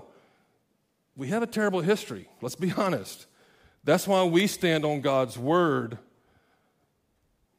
We have a terrible history, let's be honest. That's why we stand on God's word.